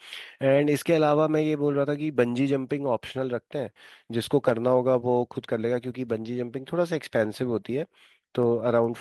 है एंड इसके अलावा मैं ये बोल रहा था कि बंजी जंपिंग ऑप्शनल रखते हैं जिसको करना होगा वो खुद कर लेगा क्योंकि बंजी जंपिंग थोड़ा सा एक्सपेंसिव होती है तो अराउंड